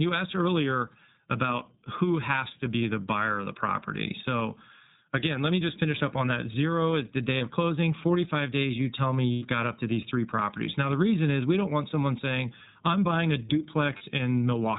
you asked earlier about who has to be the buyer of the property. So again, let me just finish up on that. Zero is the day of closing. 45 days, you tell me you've got up to these three properties. Now, the reason is we don't want someone saying, I'm buying a duplex in Milwaukee.